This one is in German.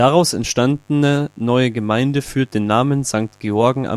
daraus entstandene neue Gemeinde führt den Namen Sankt Georgen am